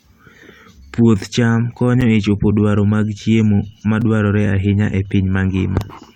Puoth cham konyo e chopo dwaro mag chiemo madwarore ahinya e piny mangima.